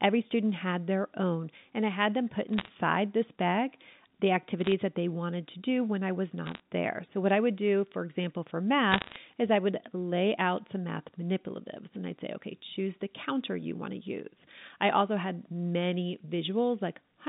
every student had their own, and I had them put inside this bag the activities that they wanted to do when I was not there. So, what I would do, for example, for math, is I would lay out some math manipulatives and I'd say, okay, choose the counter you want to use. I also had many visuals like